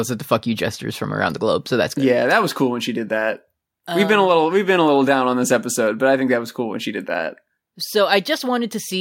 are the fuck you gestures from around the globe. So that's good. Yeah, that was cool when she did that. we've been a um, little we've been a little down on this episode, but I think that was cool when she did that. So I just wanted to see